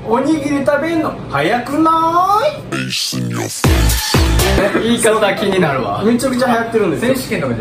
おにぎり食べんの早くない?」言い方気になるわめちゃくちゃ流行ってるんです選手権とかじ